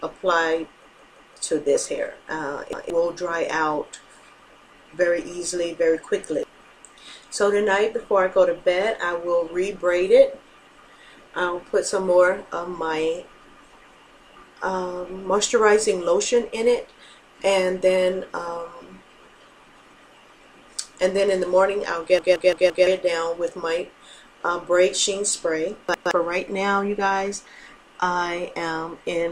apply products to this hair uh, it will dry out very easily very quickly so tonight before I go to bed I will re-braid it I'll put some more of my um, moisturizing lotion in it and then um, and then in the morning I'll get up and spray it down with my uh, braid sheen spray but for right now you guys I am in